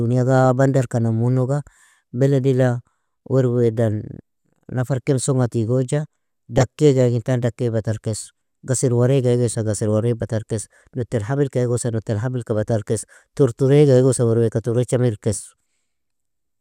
duniaga bandarka namunoga, beledila, werweadan nafar kemsonga tigoja, dakiega igintan dakie batarkesu, gasir wareega igosa gasir waree batarkesu, nutelhabilka igosa nutelhabilka batarkesu, turtureega igosa werweaka turecha mirkesu.